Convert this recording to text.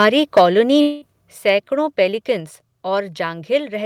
हमारी कॉलोनी सैकड़ो पेलिकन्स, और जांघिल